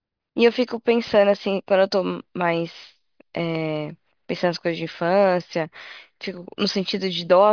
E eu fico pensando assim, quando eu tô mais eh, pensando nas coisas de infância, fico no sentido de dó,